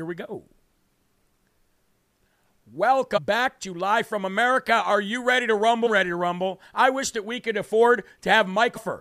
we go. Welcome back to Live from America. Are you ready to rumble? ready to rumble. I wish that we could afford to have Michael Buffer